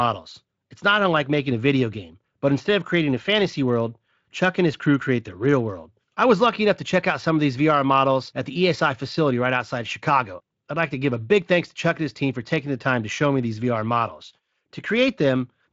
models. It's not unlike making a video game, but instead of creating a fantasy world, Chuck and his crew create the real world. I was lucky enough to check out some of these VR models at the ESI facility right outside Chicago. I'd like to give a big thanks to Chuck and his team for taking the time to show me these VR models. To create them,